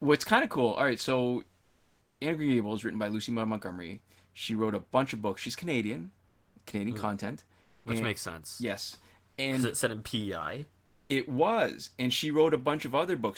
what's kind of cool. All right, so Anne Green Gables, written by Lucy Maud Montgomery. She wrote a bunch of books. She's Canadian, Canadian hmm. content, which and, makes sense. Yes, and it said in PEI. It was, and she wrote a bunch of other books